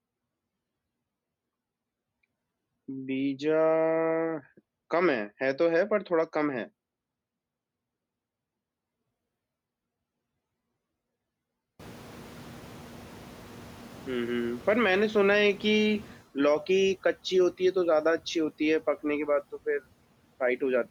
बीजा कम है है तो है पर थोड़ा कम है हम्म हम्म। पर मैंने सुना है कि लौकी कच्ची होती है तो ज्यादा अच्छी होती है पकने के बाद तो फिर टाइट हो जाती